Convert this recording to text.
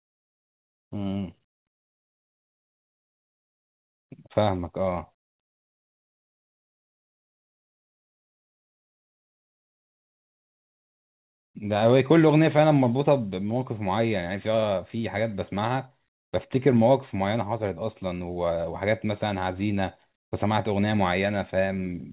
مم. فاهمك اه ده هو كل اغنيه فعلا مربوطه بموقف معين يعني في آه، في حاجات بسمعها بفتكر مواقف معينه حصلت اصلا و- وحاجات مثلا حزينه وسمعت اغنيه معينه فاهم